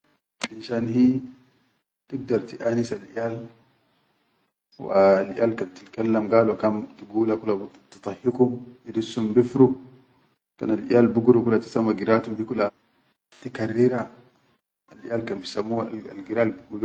fishan hi tigdar tiʼanis alʼiyal wa alʼiyal kan tilkallam kan galo kalam tigula kula titakhikum tidissum bifiruh, kan alʼiyal biguru kal tisma giratum hikula tikarrira, kan bisamuha